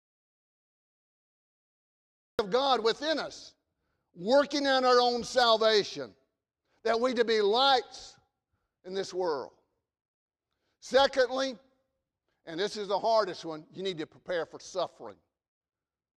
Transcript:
of God within us, working in our own salvation, that we to be lights in this world. Secondly, and this is the hardest one, you need to prepare for suffering.